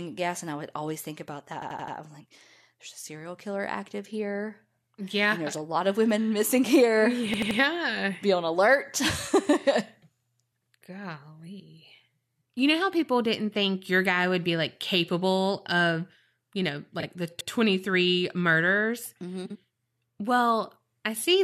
gas, and I would always think about that. I'm like, there's a serial killer active here. Yeah. And there's a lot of women missing here. Yeah. Be on alert. Golly. You know how people didn't think your guy would be like capable of, you know, like the 23 murders? Mm-hmm. Well, I see